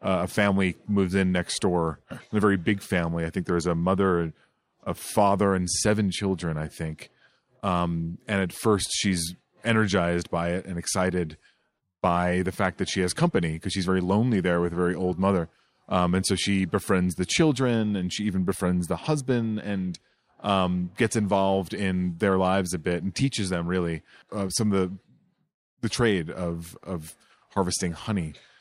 uh, a family moves in next door, a very big family. I think there is a mother, a father, and seven children, I think. Um, and at first, she's energized by it and excited by the fact that she has company because she's very lonely there with a very old mother. Um, and so she befriends the children and she even befriends the husband and um, gets involved in their lives a bit and teaches them really uh, some of the the trade of of harvesting honey.